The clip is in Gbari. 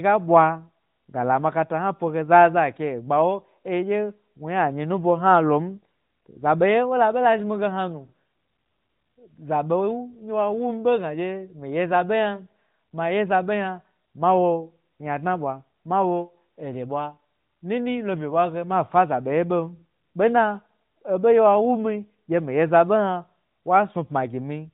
ga ɓwa gala makata hna poge zaza gba'wo ė yi ynanyi nubo hna lom, za ɓe ye wo la ɓe la zhnimi ge hna nu zaɓewu nɗye wa wumi ɓe gna dye mi yeza ɓe yna ma wo ynadna ɓwa ma wo ere ɓwa, nini lo ɓye bwa ge ma fa zaɓe ye ɓem ɓena eɓe nɗye wa wumi dyemi ye za ɓe yna wa snu pma gimi.